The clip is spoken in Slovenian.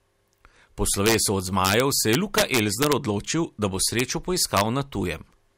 Po slovesu od zmajev se je Luka Elsner odločil, da bo srečo poiskal na tujem.